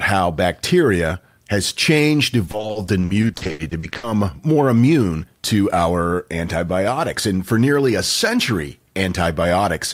how bacteria has changed, evolved, and mutated to become more immune to our antibiotics. And for nearly a century, antibiotics